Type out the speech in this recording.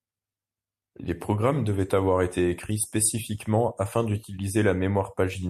Les programmes devaient avoir été écrits spécifiquement afin d'utiliser la mémoire paginée.